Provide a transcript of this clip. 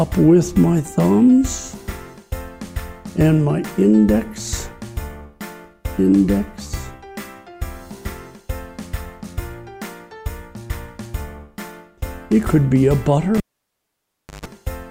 up with my thumbs and my index, index. It could be a butterfly